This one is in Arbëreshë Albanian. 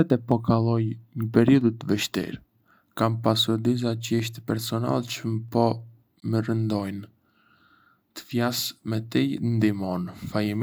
po kaloj një periudhë të vështirë. Kam pasur disa çështje personale çë më po më rëndojnë. Të flas me ty më ndihmon,